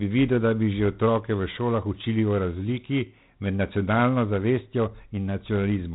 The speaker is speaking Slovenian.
bi videl, da bi že otroke v šolah učili o razliki med nacionalno zavestjo in nacionalizmom.